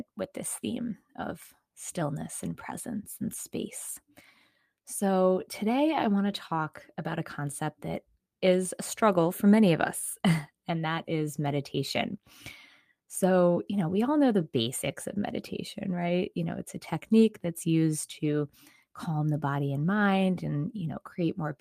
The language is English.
with this theme of stillness and presence and space. So, today I want to talk about a concept that is a struggle for many of us, and that is meditation. So, you know, we all know the basics of meditation, right? You know, it's a technique that's used to calm the body and mind and, you know, create more